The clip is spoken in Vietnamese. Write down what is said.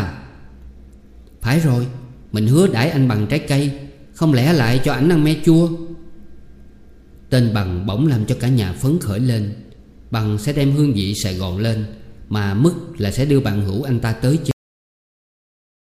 Phải rồi Mình hứa đãi anh bằng trái cây Không lẽ lại cho ảnh ăn me chua Tên bằng bỗng làm cho cả nhà phấn khởi lên Bằng sẽ đem hương vị Sài Gòn lên Mà mức là sẽ đưa bạn hữu anh ta tới